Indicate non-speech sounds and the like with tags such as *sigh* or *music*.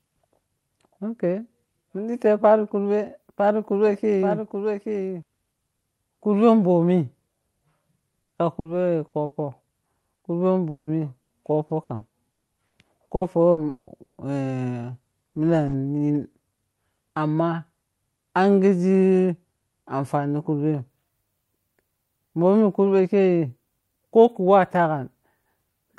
ok ni ditiye yi paro kurbe, pani kurbe keyi, kuri bhomi, karbe we khopou, kurbe bhomi kopou kam, kopon we *hesitation* milan nyin amma anghegi anfani kubem momi kurbe keyi ko ku wau taghang